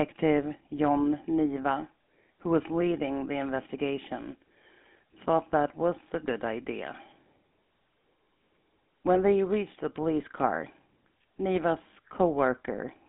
detective, John Niva, who was leading the investigation, thought that was a good idea. When they reached the police car, Niva's co worker